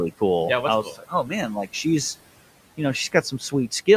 cool. Yeah, was I was cool. like, oh man, like she's you know, she's got some sweet skills,